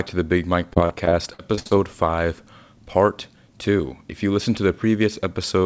to the Big Mike Podcast, Episode 5, Part 2. If you listen to the previous episode,